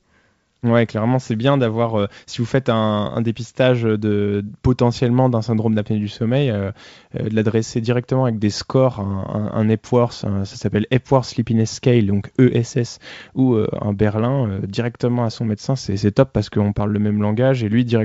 Ouais, clairement, c'est bien d'avoir. Euh, si vous faites un, dépistage de potentiellement d'un syndrome d'apnée du sommeil, euh, euh, de l'adresser directement avec des scores, un, Epworth, ça s'appelle Epworth Sleepiness Scale, donc ESS, ou un Berlin directement à son médecin, c'est top parce qu'on parle le même langage et lui